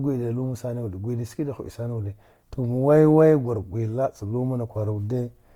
guda luma sana wuda, gwiya ski da hudi, wai wai gure gwiya laba ca luma na kura wude